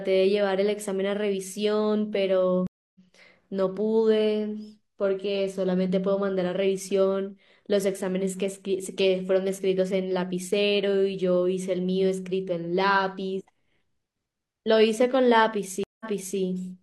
de llevar el examen a revisión, pero no pude porque solamente puedo mandar a revisión los exámenes que, escri- que fueron escritos en lapicero y yo hice el mío escrito en lápiz. Lo hice con lápiz, sí.